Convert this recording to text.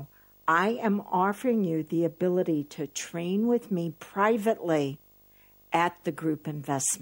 I am offering you the ability to train with me privately at the group investment.